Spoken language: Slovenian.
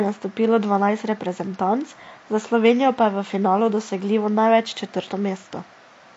nastopilo dvanajst reprezentanc, za Slovenijo pa je v finalu dosegljivo največ četrto mesto.